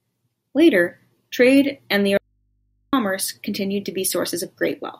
Later, trade and the commerce continued to be sources of great wealth.